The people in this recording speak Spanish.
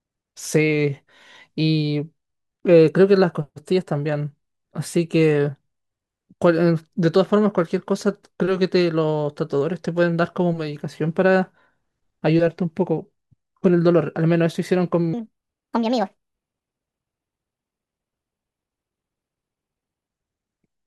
Sí. Y eh, creo que en las costillas también. Así que cual- eh, de todas formas, cualquier cosa, creo que te, los tatuadores te pueden dar como medicación para ayudarte un poco con el dolor. Al menos eso hicieron con, con mi amigo.